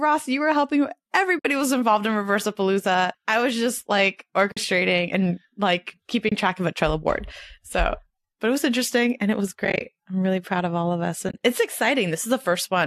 Ross, you were helping. Everybody was involved in Reversapalooza. I was just like orchestrating and like keeping track of a Trello board. So but it was interesting and it was great. I'm really proud of all of us. And it's exciting. This is the first one,